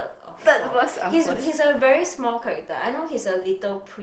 or forth he's a he's a very small character I know he's a little